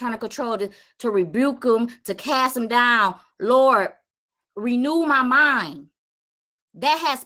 internal control to, to rebuke them, to cast them down. Lord, renew my mind. That has